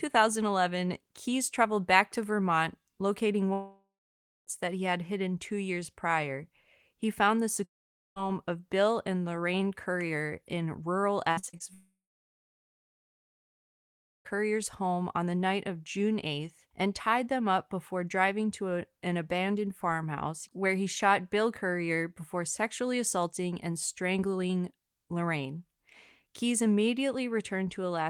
2011, Keyes traveled back to Vermont, locating that he had hidden two years prior he found the secluded home of Bill and Lorraine Currier in rural Essex, Currier's home on the night of June 8th and tied them up before driving to a, an abandoned farmhouse where he shot Bill Currier before sexually assaulting and strangling Lorraine. Keyes immediately returned to Alaska